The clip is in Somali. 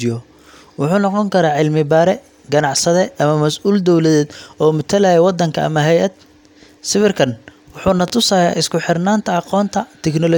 Wuxuu noqon karaa cilmi-baare, ganacsade, ama mas’uul dowladeed oo matalaya waddanka ama hay’ad. Sawirkan wuxuu na tusayaa isku xirnaanta aqoonta, tiknoolajiyadda